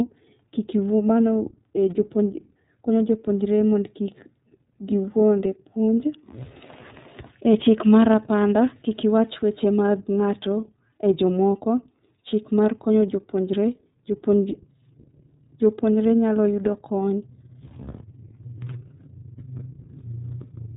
konyo jopunjre mondo kik giwoud e puonj. Chik mar apanda, kik iwach weche mag nga'to e jomoko. Chik mar konyo jopuonjre jopuonjre nyalo yudo kony.